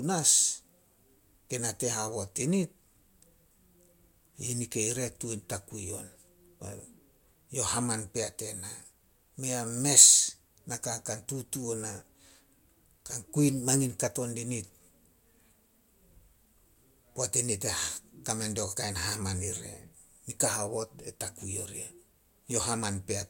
as, ke nate haobot dinit, yi nikei re tuan takui on. Yo haman pea tena. Mei a mes naka ka tutu ona, ka mangin kato dianit, poat enit kame dio kain haman ire. Nika haobot e takui oria. Yo haman pea